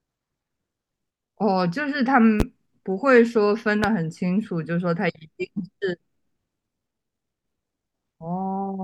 哦，就是他们不会说分得很清楚，就说它一定。哦，